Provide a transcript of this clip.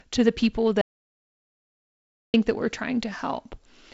to the people think that we're trying to help.